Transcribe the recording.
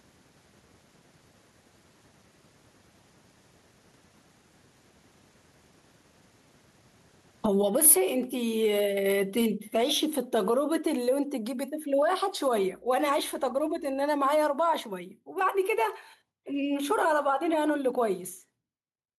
هو بصي انتي آه، ت- تعيشي في تجربة اللي انت تجيبي طفل واحد شوية وانا اعيش في تجربة ان انا معايا اربعة شوية وبعد كده ننشرها على بعضنا انا اللي كويس